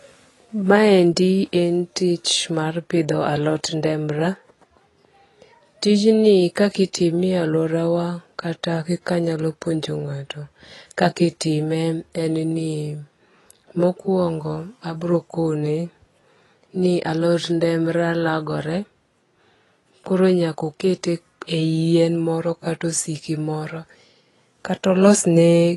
Maendi en tich mar pitho alot ndemra, tijni kaka itime e aluorawa kata kaka anyalo puonjo nga'to kaka itime en ni mokuongo' abrokone ni alot ndemra lagore koro nyakokete yien moro kata osiki moro kata olosne